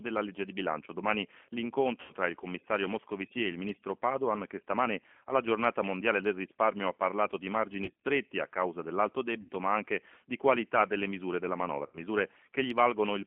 della legge di bilancio, domani l'incontro tra il commissario Moscovici e il ministro Padoan che stamane alla giornata mondiale del risparmio ha parlato di margini stretti a causa dell'alto debito ma anche di qualità delle misure della manovra, misure che gli valgono il